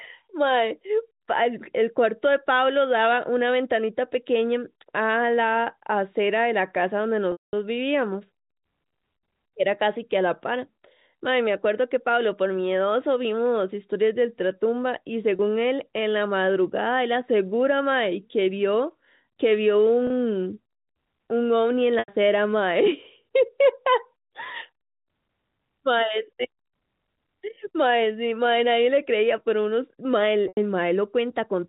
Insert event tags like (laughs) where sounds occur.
Mae, pa- el, el cuarto de Pablo daba una ventanita pequeña a la acera de la casa donde nosotros vivíamos. Era casi que a la par. Mae, me acuerdo que Pablo, por miedoso, vimos historias del Tratumba y según él, en la madrugada, él asegura, mae, que vio, que vio un, un ovni en la acera, mae. (laughs) Mae, mae, sí, mae, nadie le creía, pero unos, mae, el, el mae lo cuenta con